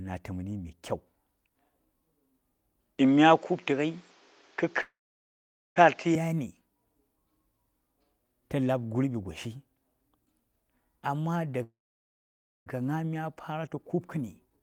nata mani mai kyan in mya kubta gai kar ta yani ta lab goshi, amma daga ngah myah data kubkani